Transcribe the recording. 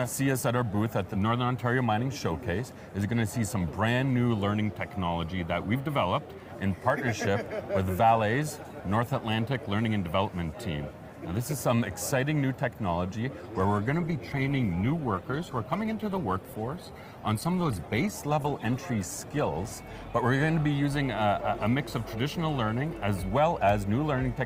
see us at our booth at the Northern Ontario Mining Showcase is going to see some brand new learning technology that we've developed in partnership with Vale's North Atlantic Learning and Development Team. Now, this is some exciting new technology where we're going to be training new workers who are coming into the workforce on some of those base level entry skills, but we're going to be using a, a mix of traditional learning as well as new learning